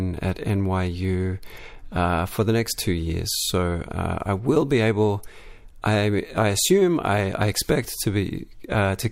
at NYU uh, for the next two years. So uh, I will be able. I, I assume I, I expect to be uh, to